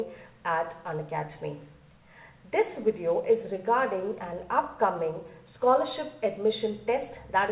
at Unacademy. This video is regarding an upcoming scholarship admission test that